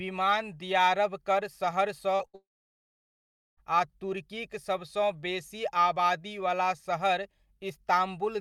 विमान दियारबकर सहरसँ आ तुर्कीक सबसँ बेसी आबादीवला सहर इस्तांबुल